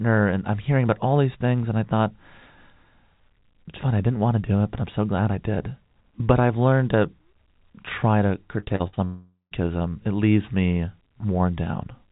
and I'm hearing about all these things and I thought it's fun. I didn't want to do it, but I'm so glad I did. But I've learned to try to curtail some because um, it leaves me worn down.